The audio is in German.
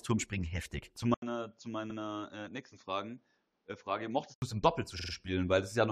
Turmspringen heftig. Zu meiner, zu meiner äh, nächsten Frage. Äh, Frage, mochtest du es im Doppel zu spielen? Weil es ist ja